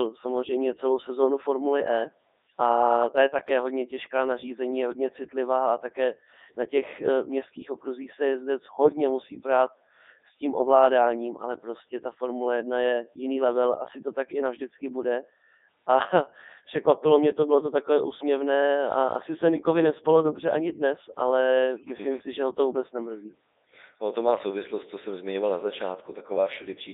samozřejmě celou sezónu Formule E, a ta je také hodně těžká na řízení, je hodně citlivá a také na těch eh, městských okruzích se jezdec hodně musí prát s tím ovládáním, ale prostě ta Formule 1 je jiný level, asi to tak i navždycky bude. A překvapilo mě to, bylo to takové usměvné a asi se Nikovi nespalo dobře ani dnes, ale myslím si, že ho to vůbec nemrzí. No, to má souvislost, co jsem zmiňoval na začátku, taková všudy